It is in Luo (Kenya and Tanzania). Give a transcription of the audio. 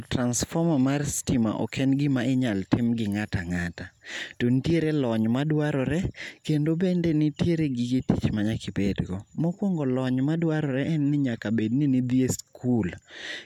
transformer mar stima oken gima inyal tim gi ng'at ang'ata to nitiere lony madwarore kendo bende nitiere gige tich manyaka ibed go. Mokuongo lony madwarore en ni nyaka bedni nidhie skul